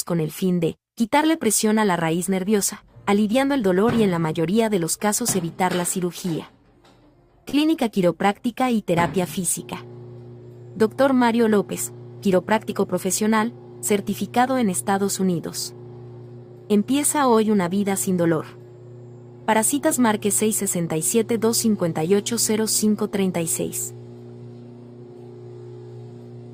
con el fin de quitarle presión a la raíz nerviosa, aliviando el dolor y en la mayoría de los casos evitar la cirugía. Clínica Quiropráctica y Terapia Física. Dr. Mario López, quiropráctico profesional, certificado en Estados Unidos. Empieza hoy una vida sin dolor. Parasitas marque 667 258 0536.